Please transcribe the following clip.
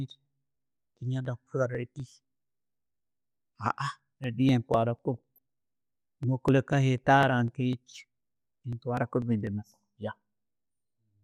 tinyenda kuhuura radio, radio entwaara kubi, no'kulekaho ettaara, bintwara kubi.